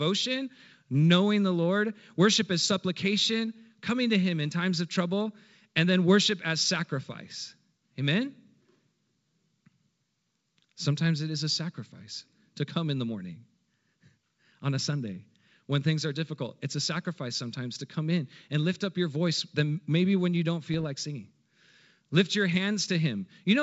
devotion, knowing the Lord, worship as supplication, coming to him in times of trouble, and then worship as sacrifice. Amen. Sometimes it is a sacrifice to come in the morning on a Sunday when things are difficult. It's a sacrifice sometimes to come in and lift up your voice, then maybe when you don't feel like singing. Lift your hands to Him. You know